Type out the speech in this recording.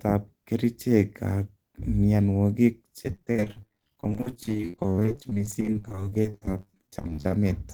ab kericheg ag mianwogig cheter komuchi kowech mising kauget ab chamjamet